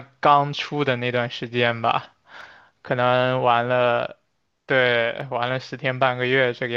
刚出的那段时间吧，可能玩了，对，玩了十天半个月这个